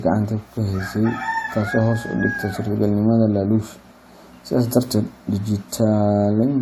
gacanta ku haysay, taasoo hoos u dhigta suurtagalnimada laaluush. Sidaas darteed, dijitaleynta